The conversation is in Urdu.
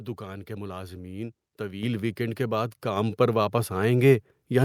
دکان کے ملازمین طویل ویک اینڈ کے بعد کام پر واپس آئیں گے یا